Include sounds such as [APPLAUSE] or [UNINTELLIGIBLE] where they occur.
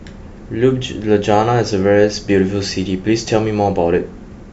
Ljubljana is a very [UNINTELLIGIBLE] beautiful city please tell me more about it